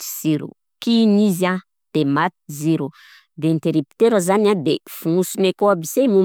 ziro, pihin'izy an de maty ziro, de intérrupteur zany an de fognosiny akao aby se